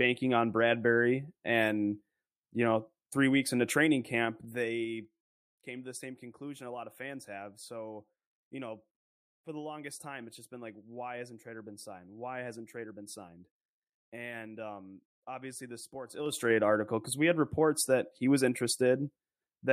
banking on Bradbury and you know, 3 weeks into training camp, they came to the same conclusion a lot of fans have. So you know, for the longest time, it's just been like, why hasn't Tretter been signed? Why hasn't Tretter been signed? And um, obviously, the Sports Illustrated article, because we had reports that he was interested,